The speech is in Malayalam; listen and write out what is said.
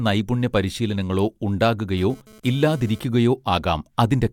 നൈപുണ്യ പരിശീലനങ്ങളോ ഉണ്ടാകുകയോ ഇല്ലാതിരിയ്ക്കുകയോ ആകാം അതിന്റെ